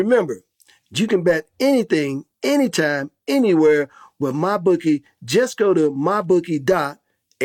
remember, you can bet anything, anytime, anywhere with MyBookie. Just go to mybookie.ag.